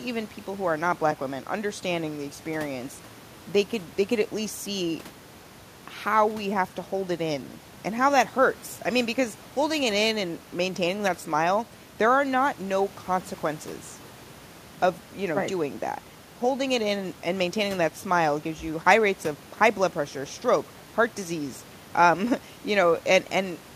even people who are not black women understanding the experience, they could they could at least see how we have to hold it in and how that hurts. I mean, because holding it in and maintaining that smile, there are not no consequences of, you know, right. doing that. Holding it in and maintaining that smile gives you high rates of high blood pressure, stroke, heart disease, um, you know, and and